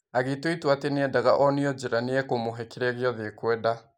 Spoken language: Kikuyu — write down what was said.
Agĩtua itua atĩ nĩendaga onio njĩra niekũmũhe kĩrĩa giothe ekwenda.